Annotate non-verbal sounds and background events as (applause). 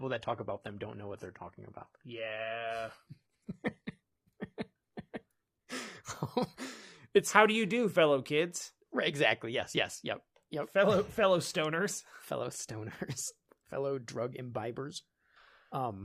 that talk about them don't know what they're talking about. Yeah. (laughs) it's how do you do, fellow kids? Right, exactly. Yes. Yes. Yep. Yep. Fellow (laughs) fellow stoners. fellow stoners. Fellow drug imbibers. Um,